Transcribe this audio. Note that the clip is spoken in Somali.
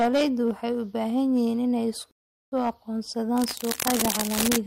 Beeraleydu waxay u baahan yihiin inay isku aqoonsadaan suuqyada caalamiga